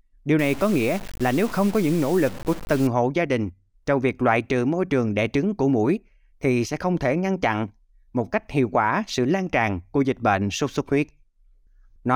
Điều này có nghĩa là nếu không có những nỗ lực của từng hộ gia đình trong việc loại trừ môi trường đẻ trứng của mũi thì sẽ không thể ngăn chặn một cách hiệu quả sự lan tràn của dịch bệnh sốt xuất huyết. Nói